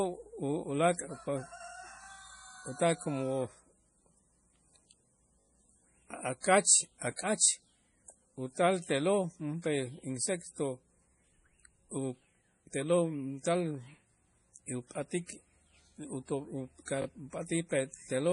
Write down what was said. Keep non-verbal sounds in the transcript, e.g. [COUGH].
u- ulaak' tan como akach akach utal te'lo' junp'ee insecto u te'lo' [HESITATION] tal upat'ik uto uka' pat'ij pe te'lo'